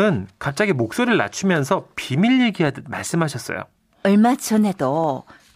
갑자기 목소리를 낮추면서 비밀 얘기하듯 말씀하셨어요. 얼마 전에도